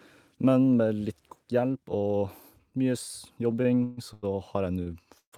Men med litt go hjelp og mye s jobbing så har jeg nå